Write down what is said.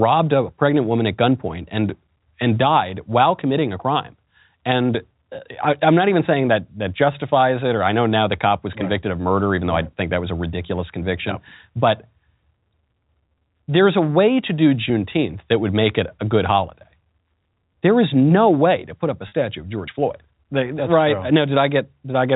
robbed a pregnant woman at gunpoint and and died while committing a crime. And uh, I, am not even saying that that justifies it. Or I know now the cop was convicted right. of murder, even though I think that was a ridiculous conviction. But there's a way to do Juneteenth that would make it a good holiday. There is no way to put up a statue of George Floyd. They, that's right. True. No, did I get did I get